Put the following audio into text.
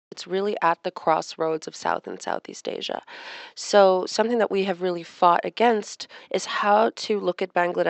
It's really at the crossroads of South and Southeast Asia. So, something that we have really fought against is how to look at Bangladesh